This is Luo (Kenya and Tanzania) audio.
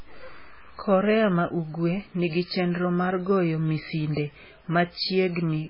Korea ma Ugwe nigi chenro mar goyo misinde machiegni